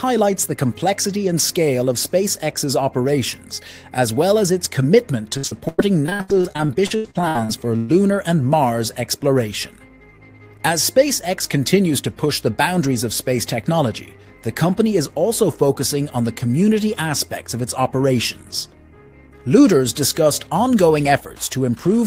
highlights the complexity and scale of SpaceX's operations, as well as its commitment to supporting NASA's ambitious plans for lunar and Mars exploration. As SpaceX continues to push the boundaries of space technology, the company is also focusing on the community aspects of its operations. Lueders discussed ongoing efforts to improve